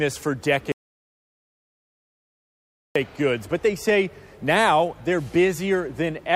this for decades, fake goods, but they say now they're busier than